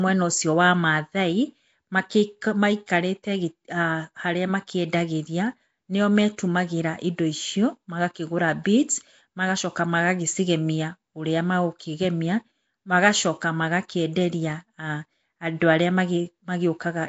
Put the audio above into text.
mwena ũcio wa Mathai. Maikarĩte harĩa makĩendagĩria, nĩ o metumagĩra indo icio magakĩgũra beads, magacoka magagĩcigemia ũrĩa makũgemia, magacoka makenderia andũ arĩa mokaga